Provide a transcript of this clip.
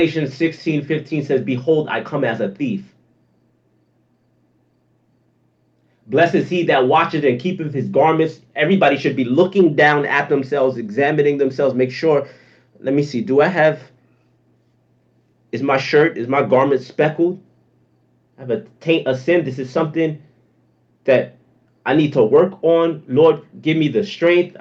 16 15 says, Behold, I come as a thief. Blessed is he that watcheth and keepeth his garments. Everybody should be looking down at themselves, examining themselves, make sure. Let me see, do I have. Is my shirt, is my garment speckled? I have a taint, a sin. This is something that I need to work on. Lord, give me the strength.